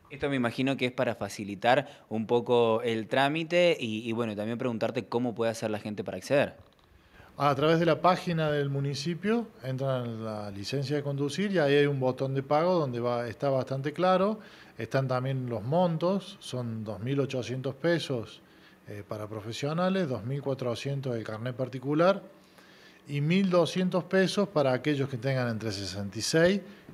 Esto me imagino que es para facilitar un poco el trámite y, bueno, también preguntarte cómo puede hacer la gente para acceder. A través de la página del municipio entra en la licencia de conducir y ahí hay un botón de pago donde está bastante claro. Están también los montos, son 2.800 pesos eh, para profesionales, 2.400 el carnet particular y 1.200 pesos para aquellos que tengan entre 66